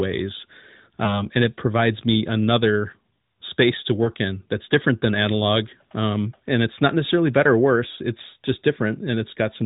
ways, um, and it provides me another space to work in that's different than analog. Um, and it's not necessarily better or worse, it's just different and it's got some